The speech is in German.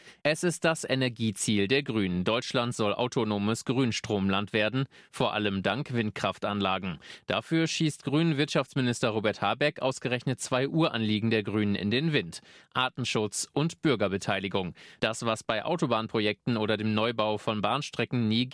Es ist das Energieziel der Grünen. Deutschland soll autonomes Grünstromland werden, vor allem dank Windkraftanlagen. Dafür schießt Grünen Wirtschaftsminister Robert Habeck ausgerechnet zwei Uranliegen der Grünen in den Wind. Artenschutz und Bürgerbeteiligung. Das, was bei Autobahnprojekten oder dem Neubau von Bahnstrecken nie